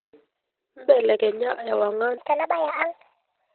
mbelekenya ewang'an tenabaya ang'